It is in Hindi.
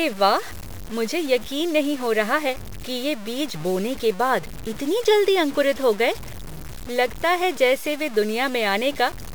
वाह, मुझे यकीन नहीं हो रहा है कि ये बीज बोने के बाद इतनी जल्दी अंकुरित हो गए। लगता है जैसे वे दुनिया में आने का